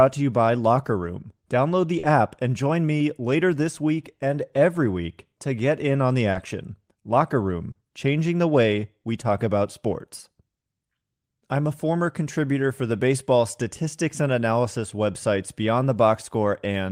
to you by Locker Room. Download the app and join me later this week and every week to get in on the action. Locker Room, changing the way we talk about sports. I'm a former contributor for the baseball statistics and analysis websites Beyond the Box Score and